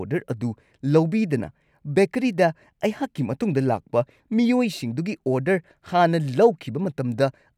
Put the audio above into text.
order ꯑꯗꯨ ꯂꯧꯕꯤꯗꯅ ꯕꯦꯀꯔꯤꯗ ꯑꯩꯍꯥꯛꯀꯤ ꯃꯇꯨꯡꯗ ꯂꯥꯛꯄ ꯃꯤꯑꯣꯏꯁꯤꯡꯗꯨꯒꯤ ꯑꯣꯗꯔ ꯍꯥꯟꯅ ꯂꯧꯈꯤꯕ ꯃꯇꯝꯗ